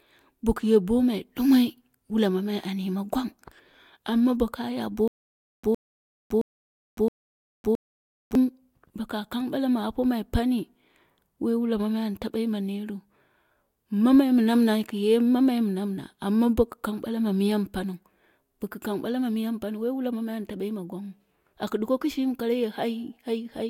Boku ye bomai dumoi wula mamai an yima gwang. Amma boka ya bomai Dim boka kang bala ma apomai pani woi wula mamai an taɓa yime netru. Mamai mi namna, ku ye mammai mi kamna amma boku bala ma miya mi pariu. Bo ku kang bala ma miya mi pani wo wula mamai an taba yima gwangwu aku duko kishimi kara ye hai hai hai